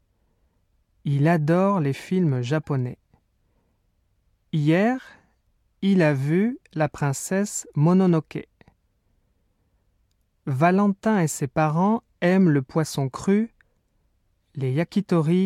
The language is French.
Il adore les films japonais. Hier, il a vu La princesse Mononoke. Valentin et ses parents aiment le poisson cru, les yakitori